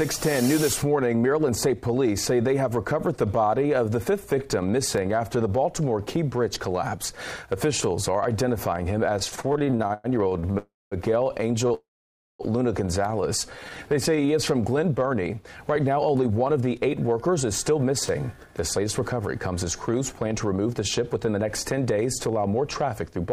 610. New this morning, Maryland State Police say they have recovered the body of the fifth victim missing after the Baltimore Key Bridge collapse. Officials are identifying him as 49-year-old Miguel Angel Luna Gonzalez. They say he is from Glen Burnie. Right now, only one of the eight workers is still missing. This latest recovery comes as crews plan to remove the ship within the next 10 days to allow more traffic through